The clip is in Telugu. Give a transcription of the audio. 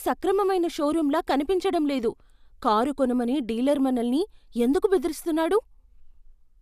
సక్రమమైన షోరూమ్లా కనిపించడం లేదు. కారు కొనమని డీలర్ మనల్ని ఎందుకు బెదిరిస్తున్నాడు?